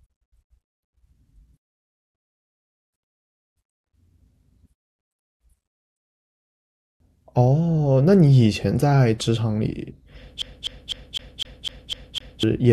哦，那你以前在职场里是也